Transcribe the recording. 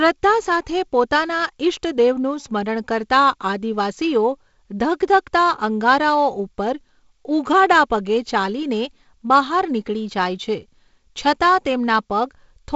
શ્રદ્ધા સાથે પોતાના ઇષ્ટદેવનું સ્મરણ કરતા આદિવાસીઓ ધગધગતા અંગારાઓ ઉપર ઉઘાડા પગે ચાલીને બહાર નીકળી જાય છે છતાં તેમના પગ